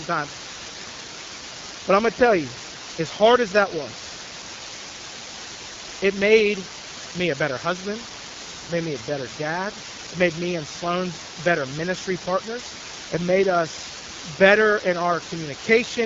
sometimes. But I'm gonna tell you, as hard as that was, it made me a better husband, made me a better dad, it made me and Sloan better ministry partners. It made us better in our communication,